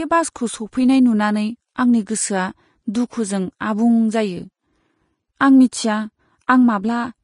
बासखौ सौफैनाय नुनानै आंनि गोसोआ दुखुजों आबुं जायो। आं मिथिया आं माब्ला